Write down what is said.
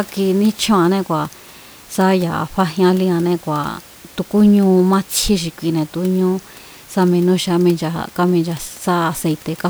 ki níchjóa̱nné kua̱ sá ya̱a fajian líjannée̱ kua̱ tu̱kúñu mátsjíé xi kuine̱ tu̱únñú sá minú xi amincha, áminchas sá aseite̱